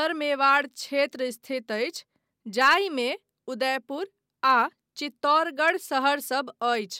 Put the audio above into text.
मेवाड़ क्षेत्र स्थित अछि, जाहिमे उदयपुर आ चित्तौरगढ़ शहरसभ अछि।